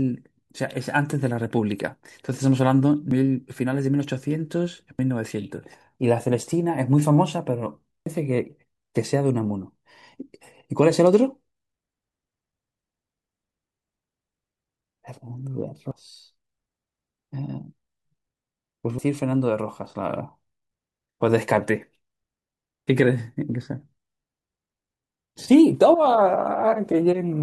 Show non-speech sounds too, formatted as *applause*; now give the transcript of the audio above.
o sea, es antes de la República. Entonces estamos hablando de mil, finales de 1800, 1900. Y la Celestina es muy famosa, pero parece que, que sea de Unamuno. ¿Y cuál es el otro? Fernando de Rojas. Eh, Pues decir Fernando de Rojas, la verdad. Pues descarte. ¿Qué crees? *laughs* Sí, toma, ah, qué bien.